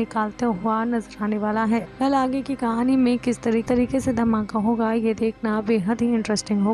निकालते हुआ नजर आने वाला है कल आगे की कहानी में किस तरीके से धमाका होगा ये देख देखना बेहद ही इंटरेस्टिंग